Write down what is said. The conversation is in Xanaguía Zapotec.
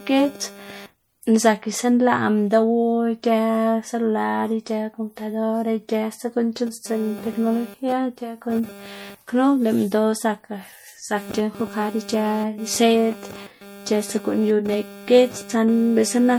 giedz, zak isunlaꞌ minndoꞌ ic̲h̲ë celular ic̲h̲ë computadora ic̲h̲ësa guꞌn c̲h̲uꞌnnstsiꞌn tecnología ic̲h̲ë guꞌn knu lëꞌ minndoꞌ zak zakc̲h̲a nfokar ic̲h̲ë iseꞌd, ic̲h̲ësa guꞌn yu neꞌg giedz saꞌnda biꞌltsa